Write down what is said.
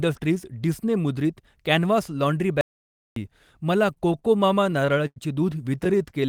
industries Disney मुद्रित canvas laundry , मला Cocomama नारळाचे दूध वितरित केले